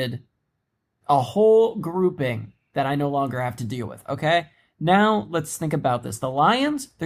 a whole grouping that I no longer have to deal with. Okay, now let's think about this. The lions. There's